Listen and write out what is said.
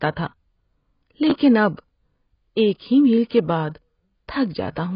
تھا لیکن اب ایک ہی میل کے بعد تھک جاتا ہوں۔